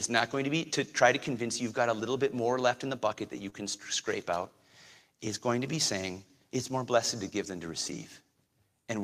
It's not going to be to try to convince you you've got a little bit more left in the bucket that you can scrape out. It's going to be saying, it's more blessed to give than to receive. And